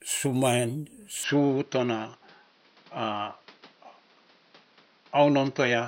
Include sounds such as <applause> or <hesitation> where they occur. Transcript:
suman suu to na a <hesitation> qunon to ya